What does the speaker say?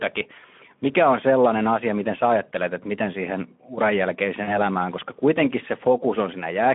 muitakin. Mikä on sellainen asia, miten sä ajattelet, että miten siihen uran jälkeiseen elämään, koska kuitenkin se fokus on siinä